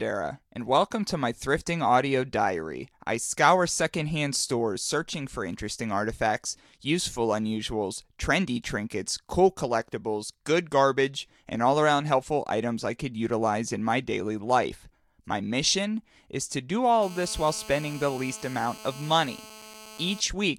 Tondera, and welcome to my thrifting audio diary. I scour secondhand stores searching for interesting artifacts, useful unusuals, trendy trinkets, cool collectibles, good garbage, and all around helpful items I could utilize in my daily life. My mission is to do all of this while spending the least amount of money. Each week,